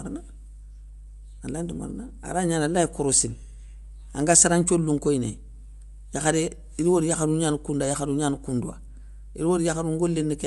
marana, alanta marana, aray gnana alay korossini, anga sara nthiolou nkoyinéy, yakharé, idi wori yakharou na gnana kounda yakharou gnana kounda, iri wori yakharou ngolé ni kéya